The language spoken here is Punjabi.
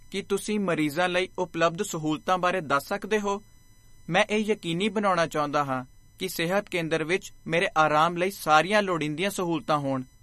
ਕੀ ਤੁਸੀਂ ਮਰੀਜ਼ਾਂ ਲਈ ਉਪਲਬਧ ਸਹੂਲਤਾਂ ਬਾਰੇ ਦੱਸ ਸਕਦੇ ਹੋ? ਮੈਂ ਇਹ ਯਕੀਨੀ ਬਣਾਉਣਾ ਚਾਹੁੰਦਾ ਹਾਂ ਕਿ ਸਿਹਤ ਕੇਂਦਰ ਵਿੱਚ ਮੇਰੇ ਆਰਾਮ ਲਈ ਸਾਰੀਆਂ ਲੋੜੀਂਦੀਆਂ ਸਹੂਲਤਾਂ ਹੋਣ।